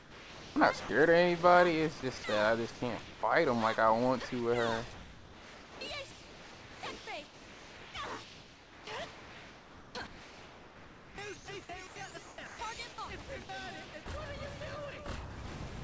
I'm not scared of anybody, it's just that I just can't fight them like I want to with her. what are you doing?